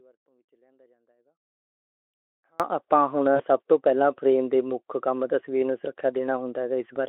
اپاں ہون سب توں پہلاں فریم دا مکھ کام تصویر نوں سرکشت دینا ہوندا